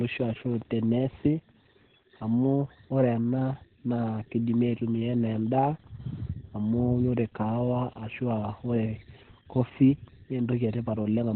tolosho amu ore ena kidimi atumia enaa edaa amu ore kaawa ashu ore coffee ,naa entoki etipat oleng'